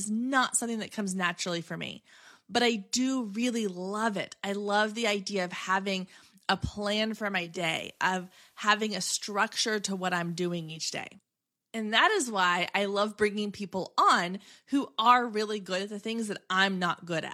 is not something that comes naturally for me, but I do really love it. I love the idea of having a plan for my day, of having a structure to what I'm doing each day. And that is why I love bringing people on who are really good at the things that I'm not good